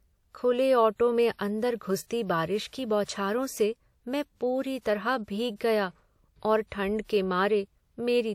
खुले ऑटो में अंदर घुसती बारिश की बौछारों से मैं पूरी तरह भीग गया और ठंड के मारे मेरी